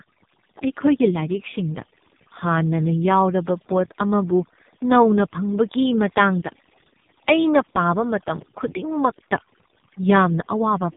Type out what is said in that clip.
ꯑꯩꯈꯣꯏꯒꯤ ꯂꯥꯏꯔꯤꯛꯁꯤꯡꯗ ꯍꯥꯟꯅꯅ ꯌꯥꯎꯔꯕ ꯄꯣꯠ ꯑꯃꯕꯨ "ꯅꯧꯅ ꯐꯪꯕ" ꯒꯤ ꯃꯇꯥꯡꯗ ꯑꯩꯅ ꯄꯥꯕ ꯃꯇꯝ ꯈꯨꯗꯤꯡꯃꯛꯇ ꯌꯥꯝꯅ ꯑꯋꯥꯕ